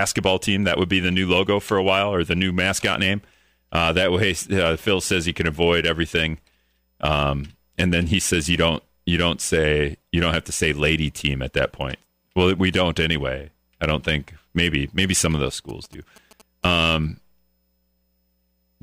basketball team. That would be the new logo for a while or the new mascot name. Uh, that way, uh, Phil says you can avoid everything. Um, and then he says you don't you don't say you don't have to say lady team at that point. Well, we don't anyway. I don't think maybe maybe some of those schools do. Um,